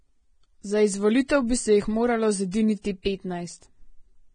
Za izvolitev bi se jih moralo zediniti petnajst.